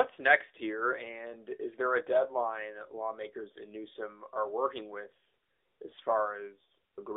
next here? And is there a deadline lawmakers in Newsom are working with as far as